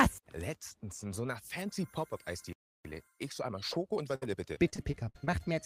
was? letztens in so einer fancy Pop-Up-Eisdiele. Ich so einmal Schoko und Vanille bitte. Bitte Pickup, macht mir jetzt nicht